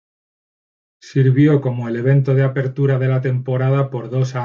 Sirvió como el evento de apertura de la temporada por dos